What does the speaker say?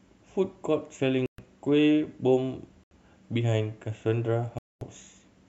food court selling Kueh Bom behind Cassondra house